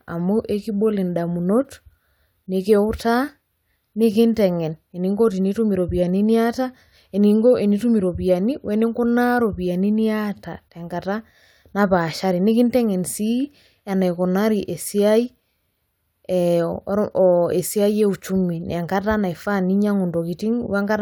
amu ekibol idamunot, nikiutaa, nikitengen. eninko tenitum iropiyiani niata, eninko tenitum iropiyiani weninkunaa, iropiyiani niata tenkata napaasha, nikintegen sii enaikunari esiai ee oo ee esiai e uchumi enkata naifaa ninyiangu ntokitin we nkata